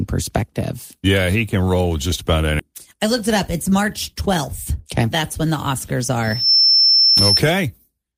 perspective. Yeah, he can roll with just about anything. I looked it up. It's March 12th. Okay. That's when the Oscars are. Okay.